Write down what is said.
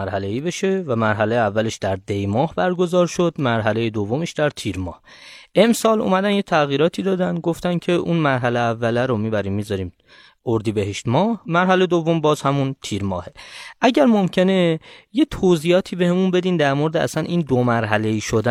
مرحله ای بشه و مرحله اولش در دی ماه برگزار شد مرحله دومش در تیر ماه امسال اومدن یه تغییراتی دادن گفتن که اون مرحله اوله رو میبریم میذاریم بهشت ماه مرحله دوم باز همون تیر ماهه اگر ممکنه یه توضیحاتی بهمون بدین در مورد اصلا این دو مرحله شدن